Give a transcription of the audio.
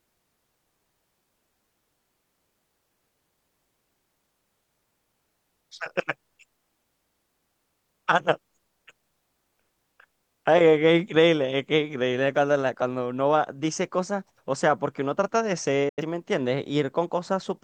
Ay, es que es increíble, es que es increíble cuando, la- cuando uno va, dice cosas, o sea, porque uno trata de ser, si me entiendes, ir con cosas súper